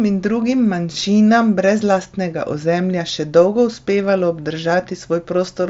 in drugim manjšinam brez lastnega ozemlja še dolgo uspevalo obdržati svoj prostor